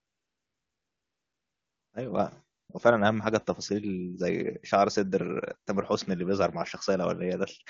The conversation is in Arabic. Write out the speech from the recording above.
ايوه وفعلا اهم حاجه التفاصيل زي شعر صدر تامر حسني اللي بيظهر مع الشخصيه الاولانيه ده